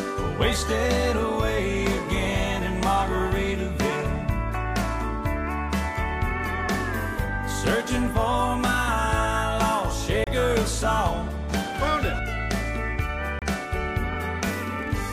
Wasted away again in Margaritaville. Searching for my lost shaker of salt. it.